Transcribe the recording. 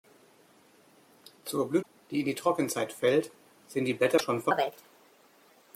Zur die in die Trockenzeit fällt, sind die Blätter schon verwelkt.